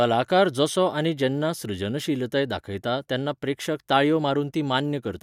कलाकार जसो आनी जेन्ना सृजनशीलताय दाखयता तेन्ना प्रेक्षक ताळयो मारून ती मान्य करतात.